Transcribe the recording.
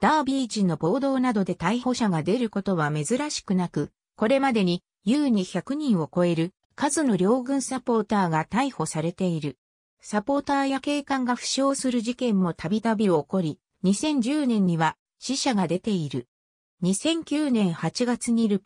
ダービー時の暴動などで逮捕者が出ることは珍しくなく、これまでに優に100人を超える数の両軍サポーターが逮捕されている。サポーターや警官が負傷する事件もたびたび起こり、2010年には死者が出ている。2009年8月にル